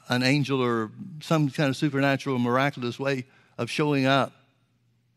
an angel or some kind of supernatural, miraculous way of showing up